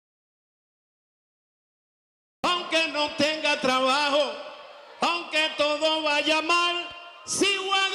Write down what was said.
Aunque no tenga trabajo